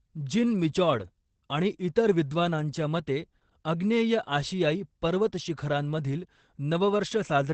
जिन Michaud आणि इतर विद्वानांच्या मते, आग्नेय आशियाई पर्वतशिखरांमधील नववर्ष साजरे